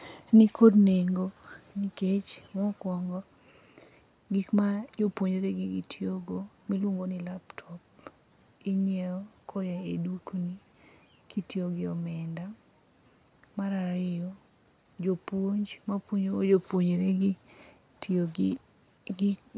nikod nengo nikech mokuongo gik ma jopuonjregi tiyogo iluongo ni laptop, ing'iewo koa e dukni kitiyo gi omenda. Mar ariyo mjopuonj ma puonjo jopuonjregi tiyo gi gigi